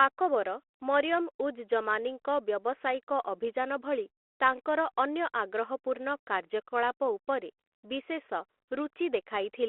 ଆକବର ମରିୟମ ଉଜ୍ ଜମାନୀଙ୍କ ବ୍ୟବସାୟିକ ଅଭିଯାନ ଭଳି ତାଙ୍କର ଅନ୍ୟ ଆଗ୍ରହପୁର୍ଣ୍ଣ କାର୍ଯ୍ୟକଳାପ ଉପରେ ବିଶେଷ ରୁଚି ଦେଖାଇଥିଲେ